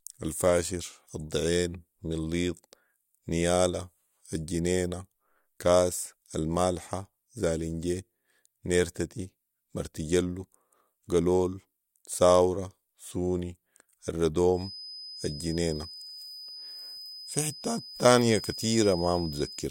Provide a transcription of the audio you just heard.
الفاشر، الضعين ،مليط ،نيالا، الجنينه، كاس، المالحه، زالنجي ،نيرتتي ،مرتجلو ،قلول ،ساورا ، سوني ، الردوم، الجنينه. في حتات تانيه كتيره ما متزكرها